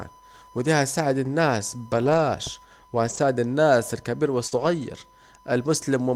ودي هنساعد الناس بلاش وهنساعد الناس الكبير والصغير المسلم